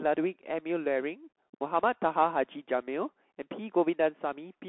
Ludwig Emil Luering Mohamed Taha Haji Jamil and P Govindasamy